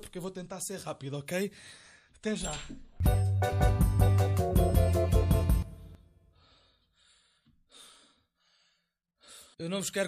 porque eu vou tentar ser rápido, ok? Até já. Eu não vos quero